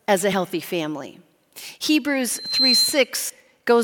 as a healthy family. Hebrews 3 6 goes